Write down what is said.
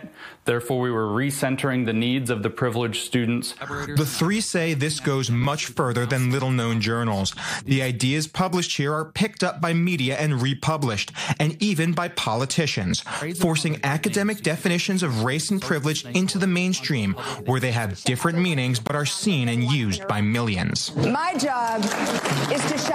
Therefore, we were recentering the needs of the privileged students. The three say this goes much further than little known journals. The ideas published here are picked up by media and republished, and even by politicians, forcing academic definitions of race and privilege into the mainstream, where they have different meanings but are seen and used by millions. My job is to shut